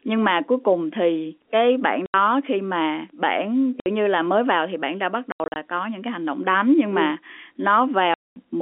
nhưng mà cuối cùng thì cái bạn đó khi mà bạn kiểu như là mới vào thì bạn đã bắt đầu là có những cái hành động đánh nhưng mà ừ. nó vào một